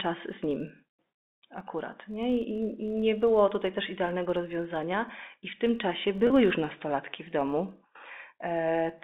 czas z nim akurat. Nie? I nie było tutaj też idealnego rozwiązania, i w tym czasie były już nastolatki w domu. E,